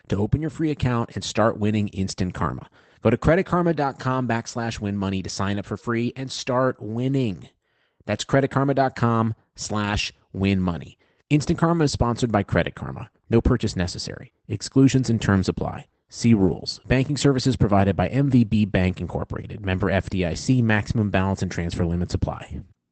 to open your free account and start winning instant karma. Go to creditkarma.com backslash win money to sign up for free and start winning. That's creditkarma.com slash win money. Instant Karma is sponsored by Credit Karma. No purchase necessary. Exclusions and terms apply. See rules. Banking services provided by MVB Bank Incorporated. Member FDIC. Maximum balance and transfer limits apply.